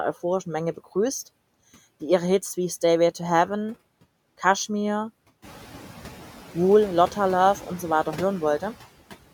euphorischen Menge begrüßt, die ihre Hits wie Stay Way to Heaven, Kashmir, Wool, Lotta Love und so weiter hören wollte.